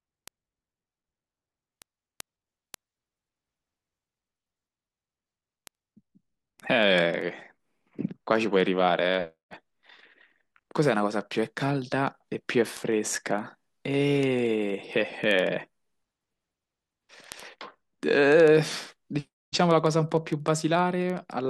Eh, qua ci puoi arrivare, eh. Cos'è una cosa più è calda e più è fresca? Eh, eh, eh. Eh, diciamo la cosa un po' più basilare alla